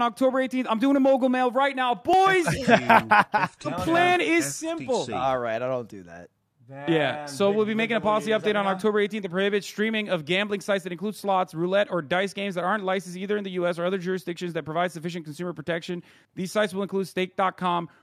October 18th. I'm doing a mogul mail right now, boys. The plan is simple. All right, I don't do that. Yeah, so we'll be making a policy update on October 18th to prohibit streaming of gambling sites that include slots, roulette, or dice games that aren't licensed either in the U.S. or other jurisdictions that provide sufficient consumer protection. These sites will include stake.com,